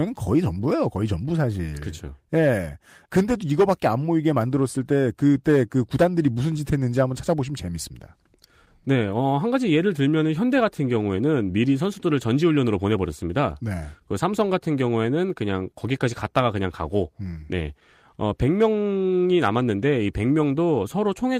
거의 전부예요. 거의 전부 사실. 그렇죠. 예. 근데도 이거밖에 안 모이게 만들었을 때 그때 그 구단들이 무슨 짓 했는지 한번 찾아보시면 재밌습니다. 네, 어, 한 가지 예를 들면은 현대 같은 경우에는 미리 선수들을 전지훈련으로 보내버렸습니다. 네. 그 삼성 같은 경우에는 그냥 거기까지 갔다가 그냥 가고, 음. 네. 어, 100명이 남았는데 이 100명도 서로 총회장에